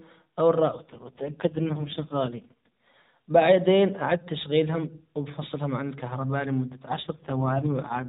او الراوتر وتأكد أنهم شغالين أعد تشغيلهم وبفصلهم عن الكهرباء لمدة عشر ثواني وإعادتهم